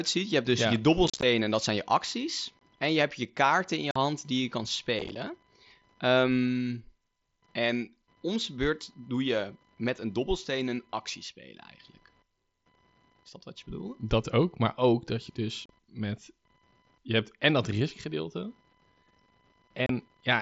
uitziet. Je hebt dus je dobbelstenen, en dat zijn je acties. En je hebt je kaarten in je hand die je kan spelen. Ehm, en onze beurt doe je met een dobbelsteen een actie spelen eigenlijk. Is dat wat je bedoelt? Dat ook, maar ook dat je dus met... Je hebt en dat riskgedeelte... En ja,